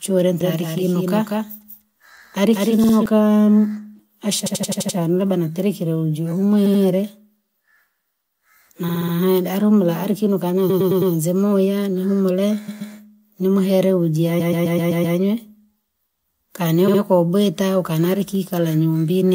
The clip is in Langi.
chuchure ntarikinuka, narkinukaa ashana labda naterekire unju humwire, naenda arumula alikinuka naanze muya nahumure, numuhere uji anywe? Kani okobwita ukanalikikala nyumbii